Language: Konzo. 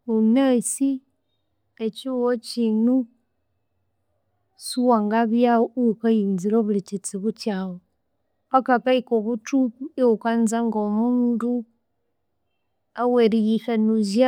wunasi ekyihughu kyinu siwangabyahu iwukayiwunzira abuli kyitsibu kyawu. Paka hakahika obuthuku iwukanza ngomundu aweriyihanuzyaku,